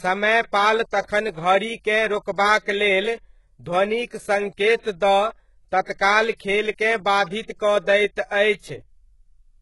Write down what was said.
समयपाल तखन घड़ीकेँ रोकबाक लेल ध्वनिक सङ्केत दऽ तत्काल खेलकेँ बाधित कऽ दैत अछि।